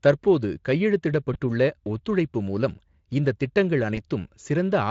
தற்போது கைழுத்திடப்பட்டுள்ள ஒத்துழைப்பு மூலம் இந்த திட்டங்கள் அனைத்தும் சிறந்த